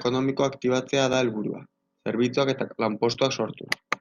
ekonomikoa aktibatzea da helburua, zerbitzuak eta lanpostuak sortuz.